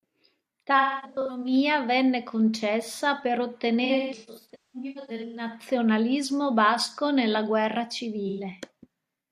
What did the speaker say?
Tale autonomia venne concessa per ottenere il sostegno del nazionalismo basco nella guerra civile.